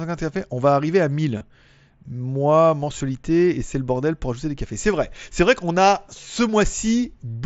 un on va arriver à 1000. Moi, mensualité, et c'est le bordel pour ajouter des cafés. C'est vrai. C'est vrai qu'on a ce mois-ci